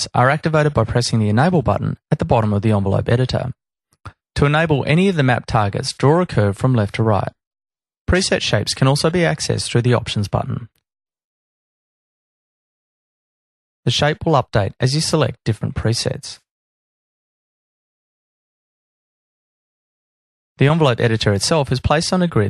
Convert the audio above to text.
are activated by pressing the Enable button at the bottom of the envelope editor. To enable any of the map targets, draw a curve from left to right. Preset shapes can also be accessed through the Options button. The shape will update as you select different presets. The envelope editor itself is placed on a grid